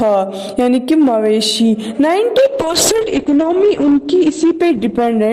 था यानी कि मवेशी 90 परसेंट इकोनॉमी उनकी इसी पे डिपेंडेंट